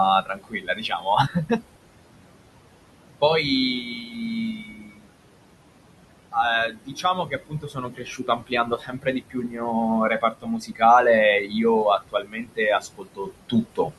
tranquilla, diciamo. Poi, eh, diciamo che appunto sono cresciuto ampliando sempre di più il mio reparto musicale. Io attualmente ascolto tutto,